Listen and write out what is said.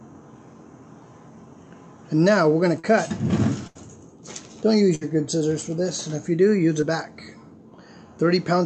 And now we're going to cut. Don't use your good scissors for this, and if you do, use a back. 30 pound